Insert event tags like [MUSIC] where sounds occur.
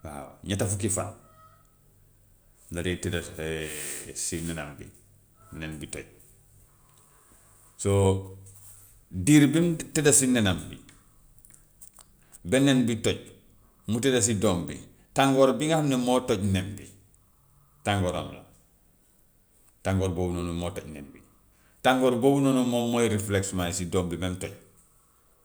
waaw ñetta fukki fan [NOISE] la dee tëdda [HESITATION] si nenam bi, nen bi toj. So diir bi mu tëdda si nenam bi ba nen bi toj mu tëdda si doom bi tàngoor bi nga xam ne moo toj nen bi tàngooram la, tàngoor boobu noonu moo toj nen bi, tàngoor boobu noonu moom mooy refleximy si doom bi ba mu toj.